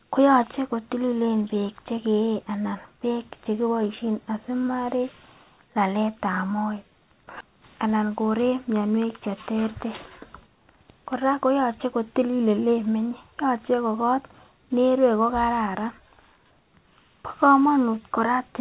koyoche kotililen beek chekeye anan beek chekiboishen asimoirek laletab moet anan koreku mionwek cheterter. Koraa koyoche kotilil oleimenye yoche ko kot nerue ko kararan, bo komonut koraa